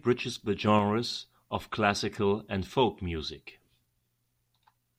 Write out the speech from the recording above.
bridges the genres of classical and folk music.